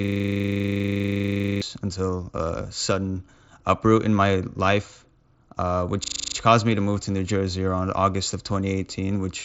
Houston years until a sudden uproot in my life, uh, which caused me to move to New Jersey around August of 2018, which